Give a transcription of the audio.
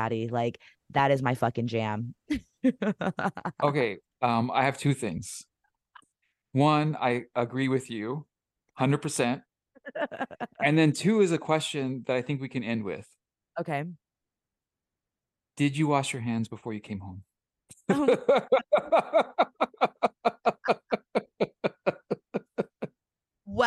daddy. Like that is my fucking jam. okay. Um, I have two things. One, I agree with you 100%. and then two is a question that I think we can end with. Okay. Did you wash your hands before you came home? Oh.